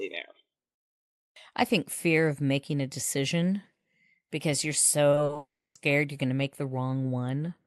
there i think fear of making a decision because you're so scared you're going to make the wrong one